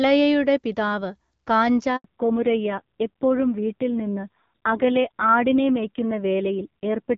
ഇളയയുടെ പിതാവ് കാഞ്ച കൊമുരയ്യ എപ്പോഴും വീട്ടിൽ നിന്ന് അകലെ ആടിനെ മേയ്ക്കുന്ന വേലയിൽ